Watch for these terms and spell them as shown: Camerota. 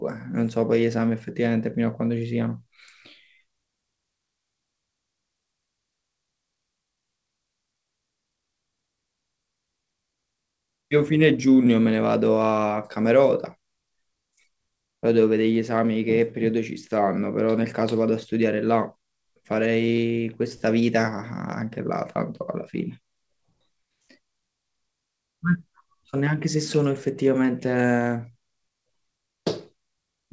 non so poi gli esami effettivamente fino a quando ci siano. Io fine giugno me ne vado a Camerota. Poi devo vedere gli esami che periodo ci stanno, però nel caso vado a studiare là, farei questa vita anche là, tanto alla fine. Non so neanche se sono effettivamente,